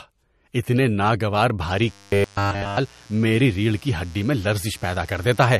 اتنے ناگوار بھاری کیک کا خیال میری ریڑھ کی ہڈی میں لرزش پیدا کر دیتا ہے۔